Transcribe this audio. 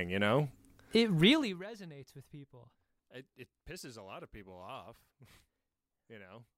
you know. It really resonates with people. It it pisses a lot of people off, you know.